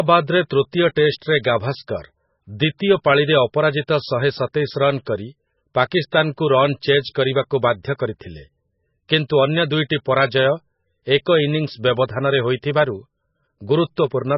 ତୃତୀୟ ଟେଷ୍ଟରେ ଗାଭାସ୍କର୍ ଦ୍ୱିତୀୟ ପାଳିରେ ଅପରାଜିତ ଶହେ ସତେଇଶ ରନ୍ କରି ପାକିସ୍ତାନକୁ ରନ୍ ଚେଜ୍ କରିବାକୁ ବାଧ୍ୟ କରିଥିଲେ, କିନ୍ତୁ ଅନ୍ୟ ଦୁଇଟି ପରାଜୟ ଏକ ଇନିଂସ୍ ବ୍ୟବଧାନରେ ହୋଇଥିବାରୁ ଗୁରୁତ୍ୱପୂର୍ଣ୍ଣ